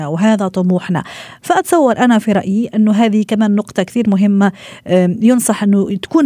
وهذا طموحنا فاتصور انا في رايي انه هذه كمان نقطه كثير مهمه ينصح انه تكون